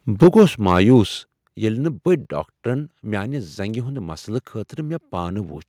بہٕ گوس مایوس ییٚلہ نہٕ بٔڈۍ ڈاکٹرن میانہِ زنٛگہ ہنٛد مسلہٕ خٲطرٕ مےٚ پانہٕ وُچھ